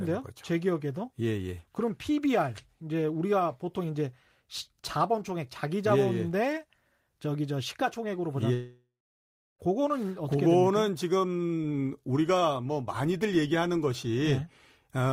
거죠. 제 기억에도. 예, 예. 그럼 PBR 이제 우리가 보통 이제 자본 총액 자기 예, 자본인데 예, 예. 저기 저 시가총액으로 보지 예, 그거는 어떻게 그거는 지금 우리가 뭐 많이들 얘기하는 것이 예. 어,